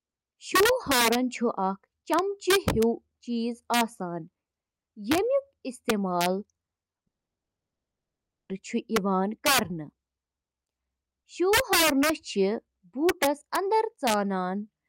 استعمال